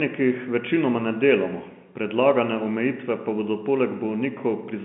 večinoma ne delamo, predlagane omejitve pa bodo poleg bolnikov